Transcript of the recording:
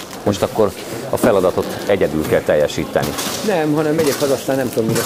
Most akkor a feladatot egyedül kell teljesíteni. Nem, hanem megyek haza, aztán nem tudom, mire